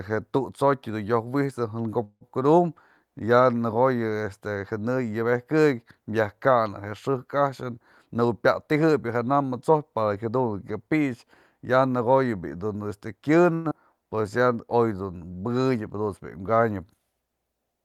je tut'so'otë jedun yoj wi'ijt'snë jën ko'op kudum, ya nëkoyë este je në'ë yëbejkëknë, yaj kan'në xëjk a'ax, nëwë pya'atyjë janam jat'sopë parq que jadun yë kya pi'it's, në ko'oyë kyënë, pues ya oy dun pëkënyëp jadun bi'i kanyëp.